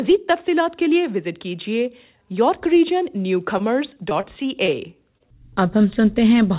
मजीद तफसीत के लिए विजिट कीजिए York reason newcomers dot C A अब हम सुनते हैं